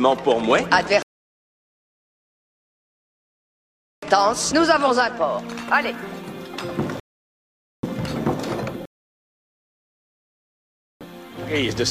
pour moi Advertance, nous avons un port. Allez. Prise de ce